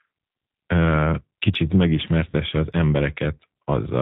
kicsit megismertesse az embereket azzal,